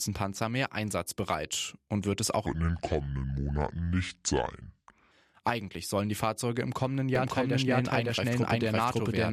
Schützenpanzer mehr einsatzbereit und wird es auch in den kommenden Monaten nicht sein. Eigentlich sollen die Fahrzeuge im kommenden Jahr Teil der schnellen Eingreiftruppe der NATO werden. Jetzt wird